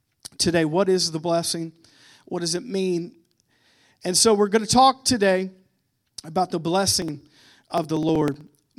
today. What is the blessing? What does it mean? And so we're going to talk today about the blessing of the Lord.